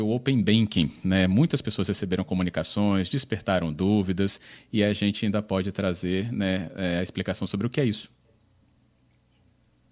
o Open Banking. Né? Muitas pessoas receberam comunicações, despertaram dúvidas e a gente ainda pode trazer né, eh, a explicação sobre o que é isso.